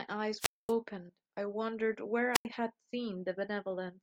eyes opened I wondered where had seen the benevolence.